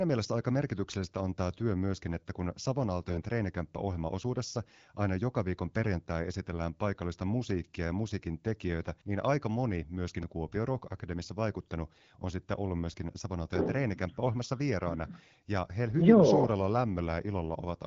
mielessä aika merkityksellistä on tämä työ myöskin, että kun Savonaltojen treenikämppäohjelmaosuudessa aina joka viikon perjantai esitellään paikallista musiikkia ja musiikin tekijöitä, niin aika moni myöskin Kuopio Rock Academissa vaikuttanut on sitten ollut myöskin Savonaltojen treenikämppäohjelmassa vieraana, ja he hyvin Joo. suurella lämmöllä ja ilolla ovat